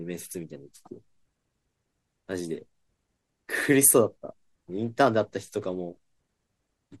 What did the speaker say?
に面接みたいなの聞くマジで。苦しそうだった。インターンで会った人とかもい